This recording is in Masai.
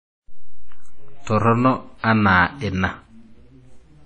Torono ana ina?